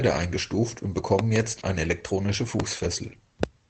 eingestuft und bekommen jetzt eine elektronische Fußfessel.